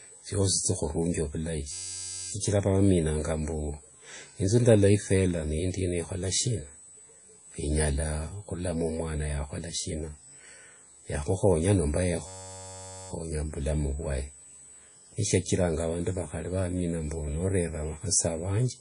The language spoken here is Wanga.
thiosi thikhurunge vulai shichira vaminanga mbu inzu ndala niifela ni indi ino ikhola sina inyala khurulamo mwana yakhola shina yakhukhonya nomba yekhonya muvulamu vwae eshiachiranga vandu vakhare nivaminanga mbu norerere avakhasi avanji